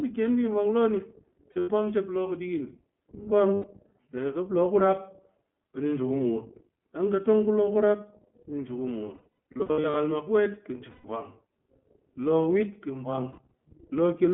de ken bi vwang loo ni pe vwang njep loo kidikin mop vwang pe mop loo kurap bi de nji kumut, dang ki tong nji kumut loo yakal kɨ vwang mak wet kɨ vwang loo wit kɨ vwang, loo kɨ